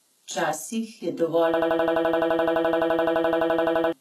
Včasih je dovolj